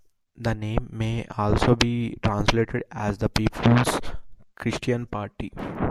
The name may also be translated as "The People's Christian Party".